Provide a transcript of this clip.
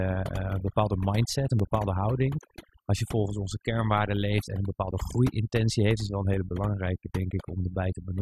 eh, een bepaalde mindset, een bepaalde houding, als je volgens onze kernwaarden leeft en een bepaalde groeiintentie heeft, is wel een hele belangrijke, denk ik, om erbij te